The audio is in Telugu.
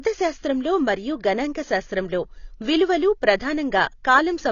అర్థశాస్త్రంలో మరియు గణాంక శాస్త్రంలో విలువలు ప్రధానంగా కాలం